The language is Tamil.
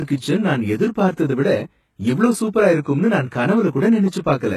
கிச்சன் நான் எதிர்பாத்தத விட இவ்ளோ சூப்பரா இருக்கும்னு நான் கனவுல கூட நனைச்சு பாக்கல!